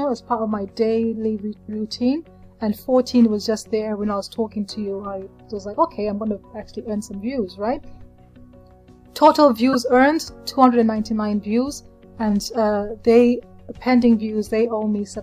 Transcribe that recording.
as part of my daily routine. And 14 was just there when I was talking to you. I was like, okay, I'm going to actually earn some views, right? Total views earned, 299 views and uh, they pending views they owe me